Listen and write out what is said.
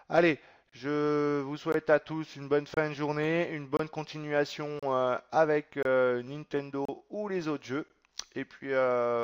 allez, je vous souhaite à tous une bonne fin de journée, une bonne continuation avec Nintendo ou les autres jeux. Et puis euh,